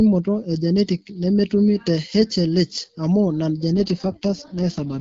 enkipimoto e genetic nemetumi te HLH amuu non genetic factors naisababisha.